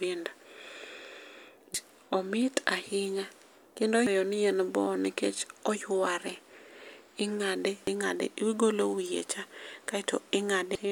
binda omit ahinya kendo weyo ni en bo nikech oyware. Ing'ade ing'ade, igolo wiyecha kaeto ing'ade matindo